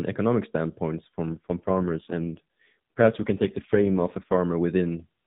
an economic standpoint from from farmers and perhaps we can take the frame of a farmer within